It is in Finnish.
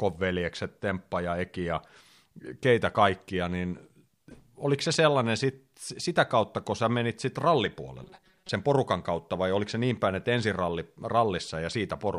Tahkonveljekset, Temppa ja Eki ja keitä kaikkia, niin oliko se sellainen sit, sitä kautta, kun sä menit sitten rallipuolelle? sen porukan kautta vai oliko se niin päin, että ensin ralli, rallissa ja siitä porukoin?